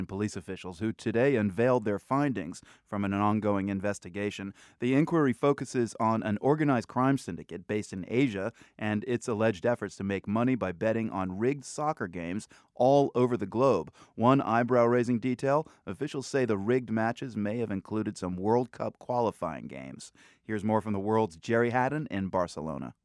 police officials who today unveiled their findings from an ongoing investigation. The inquiry focuses on an organized crime syndicate based in Asia and its alleged efforts to make money by betting on rigged soccer games all over the globe. One eyebrow raising detail officials say the rigged matches may have included some World Cup qualifying games. Here's more from the world's Gerry Hadden in Barcelona